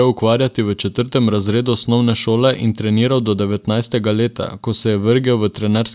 ukvarjati v četrtem razredu osnovne šole in treniral do devetnajstega leta, ko se je vrgel v trenerske